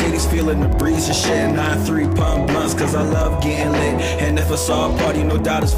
city's feeling the breeze and shit. 9-3 pump blunts, cause I love getting lit. And if I saw a party, no doubt it's